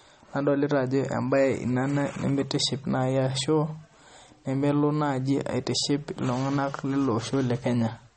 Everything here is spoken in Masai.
Ajo mbae ena nimitiship ashu nemelo naaji aitiship iltung'ana leilo Osho lee Kenya